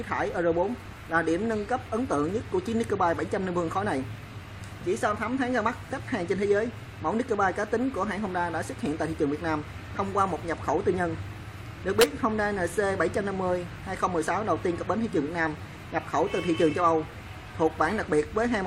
thải Euro 4 là điểm nâng cấp ấn tượng nhất của chiếc Nickelback 750 khối này. Chỉ sau 8 tháng ra mắt, khách hàng trên thế giới, mẫu Nickelback cá tính của hãng Honda đã xuất hiện tại thị trường Việt Nam thông qua một nhập khẩu tư nhân. Được biết, Honda NC 750 2016 đầu tiên cập bến thị trường Việt Nam, nhập khẩu từ thị trường châu Âu thuộc bản đặc biệt với hai